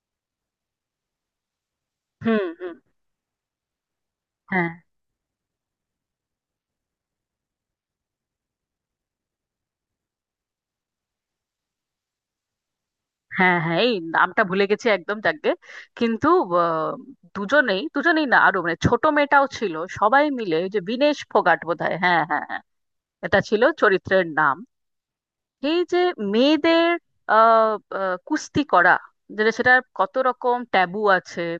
হুম হুম হ্যাঁ হ্যাঁ হ্যাঁ এই নামটা ভুলে গেছি একদম যাকগে কিন্তু আহ, দুজনেই দুজনেই না আরো মানে ছোট মেয়েটাও ছিল সবাই মিলে ওই যে বিনেশ ফোগাট বোধহয় হ্যাঁ হ্যাঁ হ্যাঁ এটা ছিল চরিত্রের নাম এই যে মেয়েদের আহ আহ, কুস্তি করা যেটা সেটা কত রকম ট্যাবু আছে